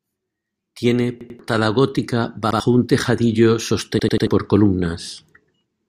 Tiene portada gótica bajo un tejadillo sostenido por columnas.